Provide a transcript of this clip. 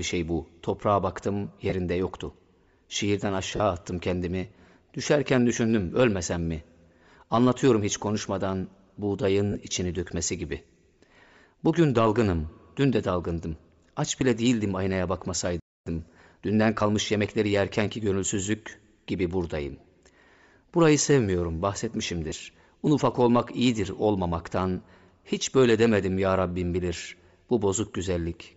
bir şey bu? Toprağa baktım yerinde yoktu. Şiirden aşağı attım kendimi. Düşerken düşündüm ölmesem mi? Anlatıyorum hiç konuşmadan buğdayın içini dökmesi gibi. Bugün dalgınım, dün de dalgındım. Aç bile değildim aynaya bakmasaydım. Dünden kalmış yemekleri yerkenki gönülsüzlük gibi buradayım. Burayı sevmiyorum, bahsetmişimdir. Un ufak olmak iyidir olmamaktan. Hiç böyle demedim ya Rabbim bilir bu bozuk güzellik